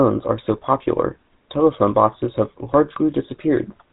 phones are so popular, telephone boxes have largely disappeared